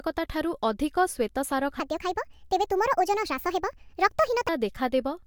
ଠାରୁ ଅଧିକ ଶ୍ଵେତସାର ଖାଦ୍ୟ ଖାଇବ ତେବେ ତୁମର ଓଜନହ୍ରାସ ହେବ, ରକ୍ତହୀନତା ଦେଖାଦେବ,